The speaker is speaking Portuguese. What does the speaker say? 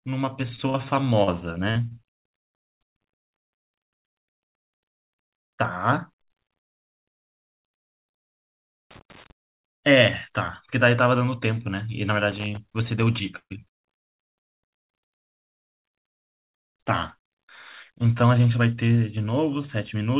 numa pessoa famosa, né? Tá. É, tá. Porque daí tava dando tempo, né? E na verdade você deu dica. Tá. Então a gente vai ter de novo sete minutos,